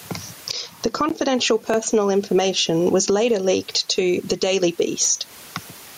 The confidential personal information was later leaked to "The Daily Beast".